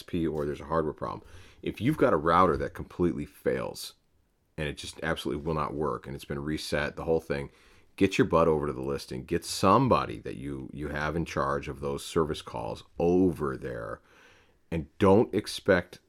ISP or there's a hardware problem. If you've got a router that completely fails and it just absolutely will not work and it's been reset, the whole thing, get your butt over to the listing. Get somebody that you you have in charge of those service calls over there, and don't expect